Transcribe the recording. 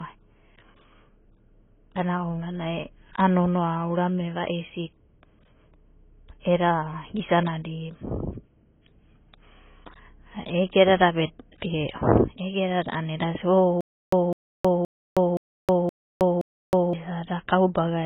a'ana ounanai a'a nonoa urame, vaisi eda isana diba. Egedada be ve'o, egedada a'ana eda sia o vuisa, da kaubaga